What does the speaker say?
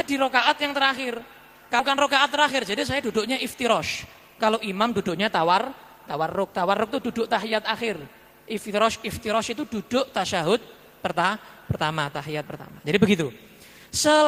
di rokaat yang terakhir. Kalau bukan rokaat terakhir, jadi saya duduknya iftirosh. Kalau imam duduknya tawar, tawar tawar ruk itu duduk tahiyat akhir. Iftirosh, iftirosh itu duduk tasyahud perta, pertama, tahiyat pertama. Jadi begitu.